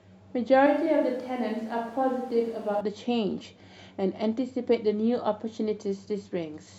majority of the tenants are positive about the change and anticipate the new opportunities this brings